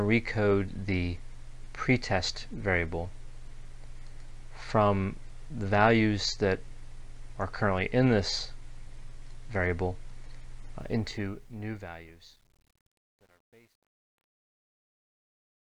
recode the pretest variable from the values that are currently in this variable uh, into new values that are based on these values. So I'll show you